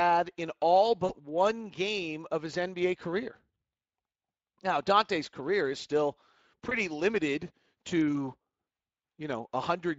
had in all but one game of his NBA career. Now, Dante's career is still pretty limited to, you know,